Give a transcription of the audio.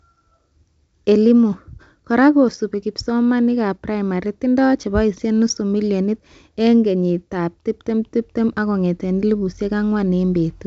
E-Limu, kora kosubi kipsomaninkab primary, tindoy cheboishe nusu milionit eng 2020 ak kongete 4,000 eng betut